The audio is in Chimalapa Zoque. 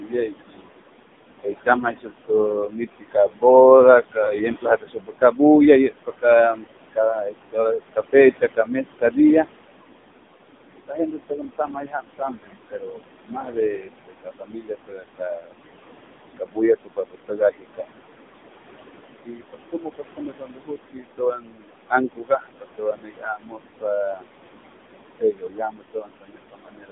yei y hʉy tzamjayshucʉ michi ca boda cay emplazachʉcsucpa ca bulla yechpa ca ca este ca fecha ca mes ca dia y pʉj ca gente ʉm tzamjayʉ jam tzamje pero masde este ca familia tʉgay ca ca bulla tzʉcpapʉ tʉgayje cap y pues tumʉ costumbre donde juti tʉwan aŋcugajpa tʉwan ney amʉjpa teji ʉ yamʉ tʉwan tʉn mechpa manera